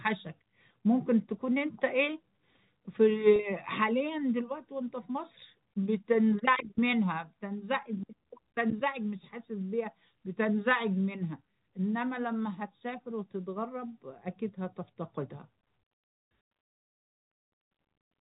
توحشك ممكن تكون انت ايه في حاليا دلوقتي وانت في مصر بتنزعج منها بتنزعج بتنزعج مش حاسس بيها بتنزعج منها انما لما هتسافر وتتغرب اكيد هتفتقدها